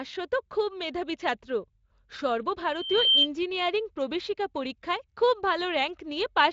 শাশ্বত খুব মেধাবী ছাত্র! সর্বভারতীয় ইঞ্জিনিয়ারিং প্রবেশিকা পরীক্ষায় খুব ভালো র‍্যাঙ্ক নিয়ে পাশ